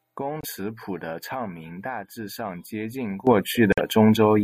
工尺谱的唱名大致上接近过去的中州